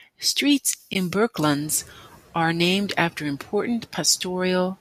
Streets in Bourkelands are named after 'Important pastoral